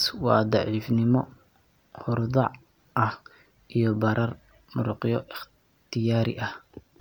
waa daciifnimo horudhac ah iyo barar muruqyo ikhtiyaari ah.